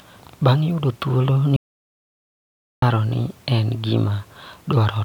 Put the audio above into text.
Bang� yudo thuolo ipare ni en gima dwarore